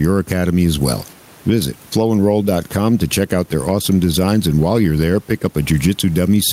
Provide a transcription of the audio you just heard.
your academy as well. Visit flowandroll.com to check out their awesome designs, and while you're there, pick up a Jiu Jitsu Dummy